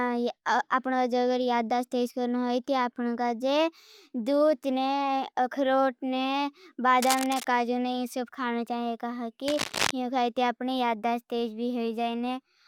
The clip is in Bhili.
आपना जोगर याद्धा स्थेश करना है। ते आपना जोगर दूत ने खरोट ने बादाम ने काजुने। ये सुप खाना चाहें कहा कि योगर ते। आपने याद्धा स्थेश भी हो जाएने।